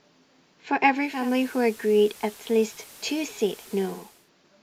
for every family who agreed at least two said no